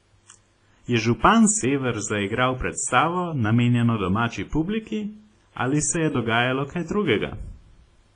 Je župan Sever zaigral predstavo, namenjeno domači publiki, ali se je dogajalo kaj drugega?